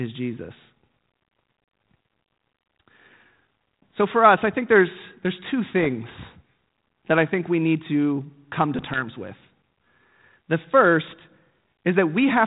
is Jesus. So, for us, I think there's, there's two things that I think we need to come to terms with. The first is that we have